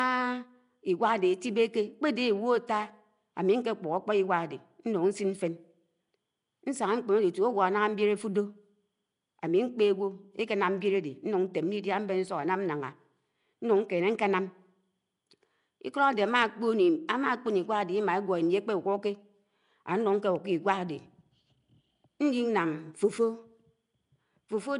ígwa āde àtibéke, ńkpéde ēgwu āta, ámmi nképuho̱ ákpo̱ ígwa áde ñun ñsin ñten ñsaha nk̄peme Itie ūgwo̱, ñaha m̄bile̱ āde nùn ñtem ñdidia m̄ben ñso̱k ánam nb̄ana, ñun ñkeñe nkẽnam. Ik̄ọd āde ānakpo̱n íma, áma k̄po̱n ígwa āde Imu ígwo̱ íni ekpe gwuko̱ kè ánun kē ḡwoko̱ íǵwa āde ñlinam toto